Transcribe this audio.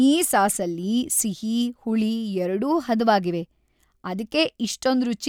ಈ ಸಾಸಲ್ಲಿ ಸಿಹಿ, ಹುಳಿ ಎರ್ಡೂ ಹದವಾಗಿವೆ. ಅದ್ಕೇ ಇಷ್ಟೊಂದ್ ರುಚಿ!